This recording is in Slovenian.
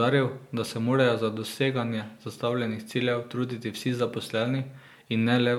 poudaril, da se morajo za doseganje zastavljenih ciljev truditi vsi zaposleni in ne le